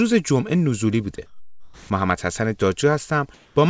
روز جمعه نزولی بوده محمد حسن داجو هستم با من